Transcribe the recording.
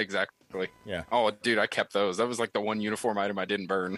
exactly. Yeah. Oh, dude, I kept those. That was like the one uniform item I didn't burn.